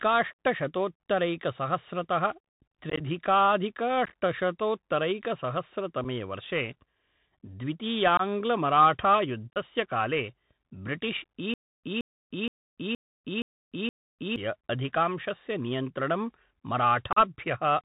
द्व्यधिकाष्टशतोत्तरैकसहस्रतः त्र्यधिकधिकाष्टशतोत्तरैकसहस्रतमे वर्षे द्वितीयाङ्ग्लमराठायुद्धस्य काले ब्रिटिश् अधिकांशस्य नियन्त्रणं मराठाभ्यः